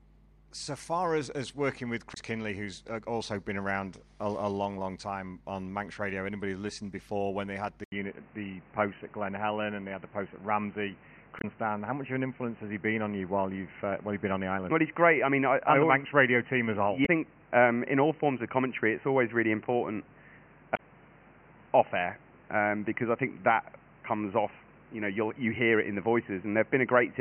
So far as, as working with Chris Kinley, who's uh, also been around a, a long, long time on Manx Radio. Anybody listened before when they had the unit, the post at Glen Helen and they had the post at Ramsey grandstand. How much of an influence has he been on you while you've uh, while you've been on the island? Well, he's great. I mean, I, and I the Manx radio team as a whole. think um, in all forms of commentary, it's always really important off air um, because I think that comes off. You know, you'll you hear it in the voices, and they've been a great